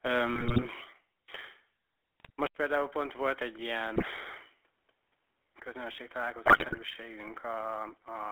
Öm, most például pont volt egy ilyen közönség szerűségünk a, a